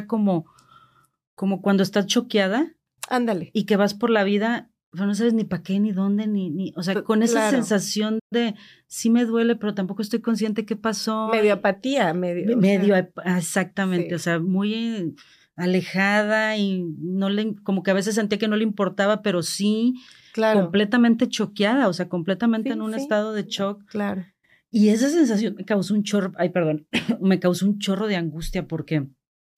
como, como cuando estás choqueada. Ándale. Y que vas por la vida pues, no sabes ni para qué, ni dónde, ni, ni o sea, pues, con esa sensación de sí me duele, pero tampoco estoy consciente qué pasó. Medio apatía, medio. Medio, exactamente, o sea, muy alejada y no le, como que a veces sentía que no le importaba, pero sí, completamente choqueada, o sea, completamente en un estado de shock. Claro. Y esa sensación me causó un chorro, ay, perdón, me causó un chorro de angustia porque